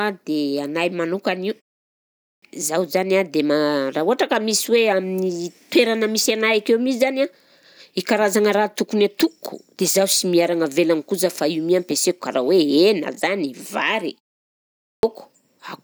a dia anahy manokana io, zaho zany a dia ma- raha ohatra ka misy hoe amin'ny toerana misy anahy akeo mi zany a, i karazagna raha tokony atoko, dia zaho sy miaragna avelany koa zaho fa io mi ampiasaiko karaha hoe hena zany, vary, laoko,